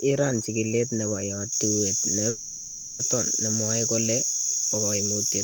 Iran chikileet nebo yautiet noto nemwae kole bo kaimutyeet